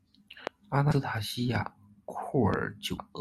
阿纳斯塔西娅·库尔久娃，俄